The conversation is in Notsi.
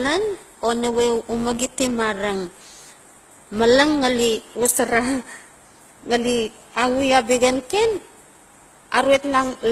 lalon o nawe u magitim marang malang ngli xosara ngali axau abia xenken, arut